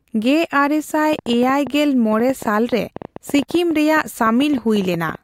᱑᱙᱗᱕ ᱜᱮ ᱟᱨᱮᱥᱟᱭ ᱮᱭᱟᱭ ᱜᱮᱞ ᱢᱚᱲᱮ ᱥᱟᱞ ᱨᱮ ᱥᱤᱠᱤᱢ ᱨᱮᱭᱟᱜ ᱥᱟᱹᱢᱤᱞ ᱦᱩᱭ ᱞᱮᱱᱟ ᱾